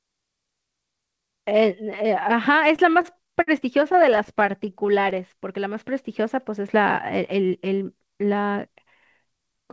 eh, eh, ajá, es la más prestigiosa de las particulares, porque la más prestigiosa pues es la, el, el- el- la